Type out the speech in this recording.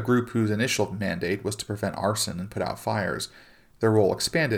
group whose initial mandate was to prevent arson and put out fires. Their role expanded,